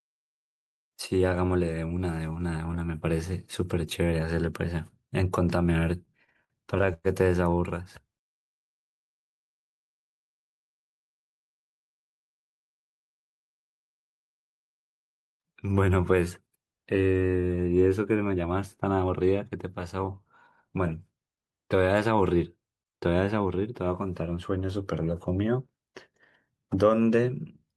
Sí, hagámosle de una, de una, de una. Me parece súper chévere hacerle pues a- en contame a ver para que te desaburras. Bueno, pues, eh, y eso que me llamas tan aburrida, ¿qué te pasó? Bueno, te voy a desaburrir. Te voy a desaburrir, te voy a contar un sueño súper loco mío, donde